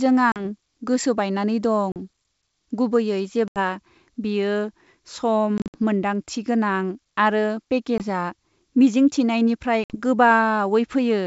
आं गोसो बायनानै दं, गुबैयै जेब्ला बेयो सम मोनदांथि गोनां आरो पेकेजआ मिजिंथिनायनिफ्राय गोबावै फैयो।